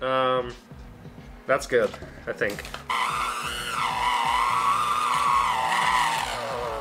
Um, that's good, I think.